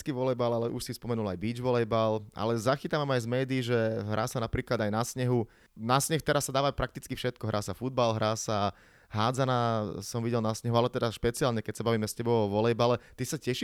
volejbal, ale už si spomenul aj beach volejbal, ale zachytávam aj z médií, že hrá sa napríklad aj na snehu. Na sneh teraz sa dáva prakticky všetko, hrá sa futbal, hrá sa hádzaná, som videl na snehu, ale teda špeciálne, keď sa bavíme s tebou o volejbale. Ty sa tešíš